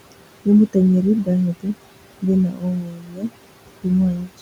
Nĩ mũteng'eri ndahete thĩna owothe Kuma nyanjie